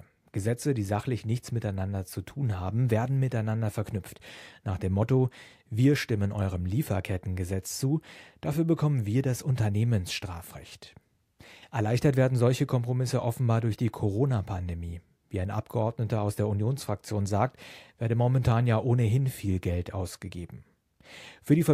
Gesetze, die sachlich nichts miteinander zu tun haben, werden miteinander verknüpft. Nach dem Motto, wir stimmen eurem Lieferkettengesetz zu, dafür bekommen wir das Unternehmensstrafrecht. Erleichtert werden solche Kompromisse offenbar durch die Corona-Pandemie. Wie ein Abgeordneter aus der Unionsfraktion sagt, werde momentan ja ohnehin viel Geld ausgegeben. Für die